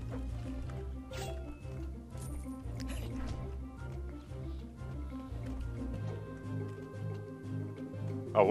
Oh,